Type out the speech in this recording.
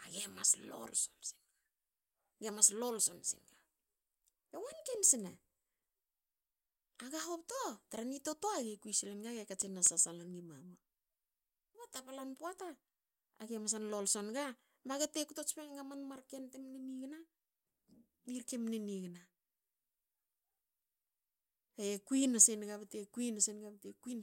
mas lolso psa nga, ge na lolso singa e wanken sne a ga hobto tra ni totoa a ga e kui sil enga ge katsin hasasala e nga mama kba taplan poata aga e masal lolso nga ba a te kto tspne ga markto mne nigna e rke mne nigna e kuin singa bte kuin singa bte kuin